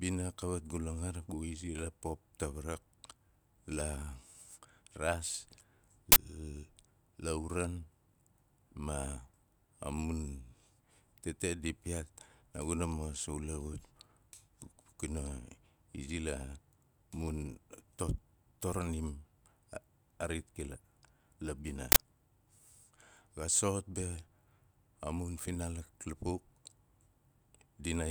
Bina kawit gu langar, gu izi la pop tawarak la raas, l- l- la uran ma mun lete di piyaat naaguna maas ulewut kura izi la mun to to ranim ak- orit kila la bina. Ga so soxot a be a mun finaalik lapuk dinaa